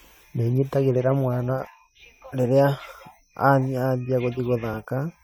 Nĩ ĩnyitagĩrĩra mwana rĩrĩa yaani athiĩ gũthaka,